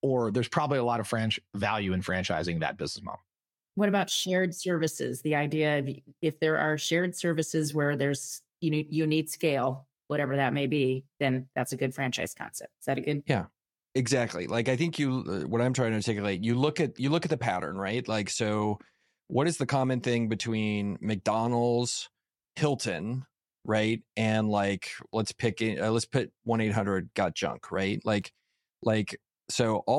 Or there's probably a lot of franch- value in franchising that business model. What about shared services? The idea of if there are shared services where there's you need, you need scale, whatever that may be, then that's a good franchise concept. Is that a good? Yeah. Exactly. Like I think you uh, what I'm trying to articulate, you look at you look at the pattern, right? Like so what is the common thing between McDonald's, Hilton, right? And like let's pick uh, let's put 1-800 got junk, right? Like like so all